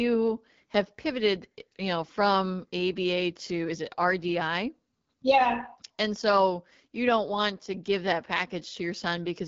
you have pivoted, you know, from ABA to is it RDI? Yeah. And so you don't want to give that package to your son because